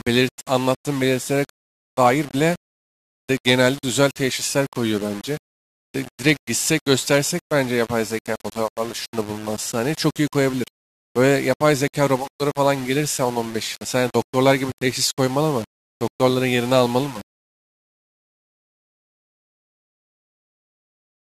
belirt, anlattığın belirtilere dair bile de genelde düzel teşhisler koyuyor bence. Di- direkt gitsek göstersek bence yapay zeka fotoğraflarla şunda bulunan sahneyi çok iyi koyabilir. Böyle yapay zeka robotları falan gelirse 10-15 yıla sen doktorlar gibi teşhis koymalı mı? Doktorların yerini almalı mı?